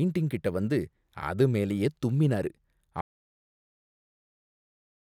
Painting கிட்ட வந்து அதுமேலயே தும்மினாரு.